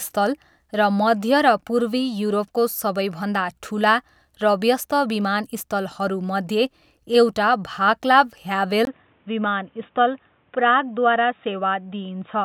र मध्य र पूर्वी युरोपको सबैभन्दा ठुला र व्यस्त विमानस्थलहरूमध्ये एउटा, भाक्लाभ ह्याभेल विमानस्थल, प्रागद्वारा सेवा दिइन्छ।